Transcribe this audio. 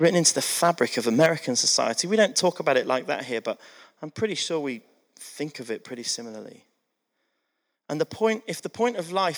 written into the fabric of American society. We don't talk about it like that here, but I'm pretty sure we think of it pretty similarly. And the point, if the point of life